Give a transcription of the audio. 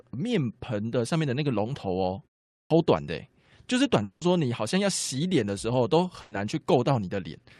面盆的上面的那个龙头哦，超短的，就是短说你好像要洗脸的时候都很难去够到你的脸，